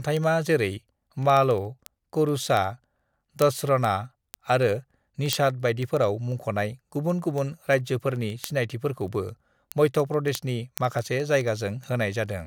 खन्थाइमा जेरै मालव, करूषा, दसरना आरो निषाद बाइदिफोराव मुंखनाय गुबुन गुबुन राज्योफोरनि सिनायथिखौबो मध्य प्रदेशनि माखासे जायगाजों होनाय जादों।"